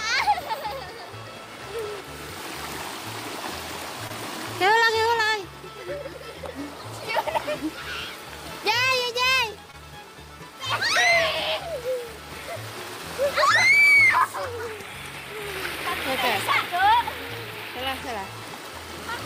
Kau ulang, kau ulang.